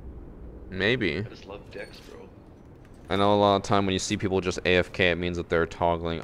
Maybe. I just love Dex. bro. I know a lot of time when you see people just AFK, it means that they're toggling